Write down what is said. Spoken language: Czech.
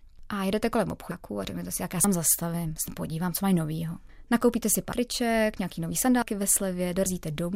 A jedete kolem obchodáku a řeknete si, jak já se tam zastavím, se tam podívám, co mají novýho. Nakoupíte si pár triček, nějaký nový sandálky ve slevě, dorazíte domů,